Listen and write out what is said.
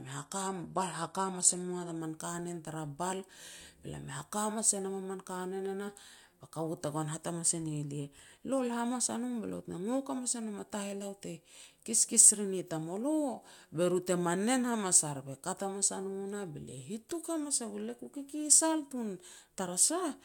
e haka hamas e moa kanen tara bal. Be lam e haka hamas e nam a min kanen e nah ba kaua tagoan e hat hamas e ne lia, "Lo la hamas a nom, be lo tena ngok e nom a taheleau te kiskis rin i tamulo be ru te ma nen hamanas ar." Kat hamas a no nah, be lia hituk hamas a gul, le ku kikisal tun tara sah,